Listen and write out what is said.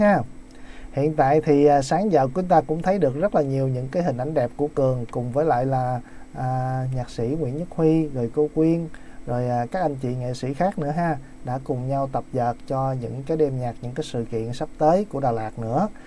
ha hiện tại thì à, sáng giờ chúng ta cũng thấy được rất là nhiều những cái hình ảnh đẹp của cường cùng với lại là à, nhạc sĩ nguyễn nhất huy rồi cô quyên rồi à, các anh chị nghệ sĩ khác nữa ha đã cùng nhau tập dợt cho những cái đêm nhạc những cái sự kiện sắp tới của đà lạt nữa